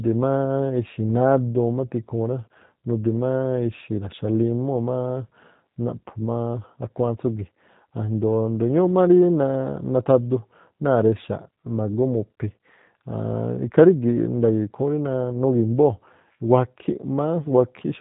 má ixi̱ náduun má tikhuu rá, nude̱ má ixi̱ ra̱xa̱ limúu̱ má naꞌphu má akuáán tsúgi̱, a̱jndo̱o ñúúꞌ má rí nathadu náa̱ rexa̱ ma̱goo mu̱phi̱ ikhaa rígi̱ eyo̱o̱ ikhúún rí nugi̱mboo̱ wakhíꞌ, más wakhí